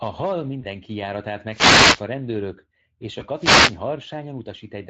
A hall minden kijáratát megszállják a rendőrök, és a kapitány harsányan utasít egy